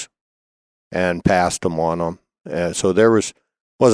and passed them on them. so there was wasn't